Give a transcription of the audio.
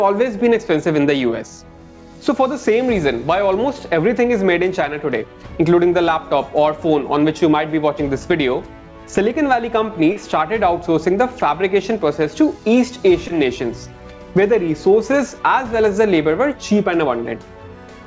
always been expensive in the US. So for the same reason why almost everything is made in China today, including the laptop or phone on which you might be watching this video, Silicon Valley companies started outsourcing the fabrication process to East Asian nations, where the resources as well as the labor were cheap and abundant.